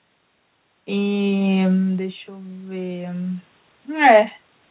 E hum, deixa eu ver. É.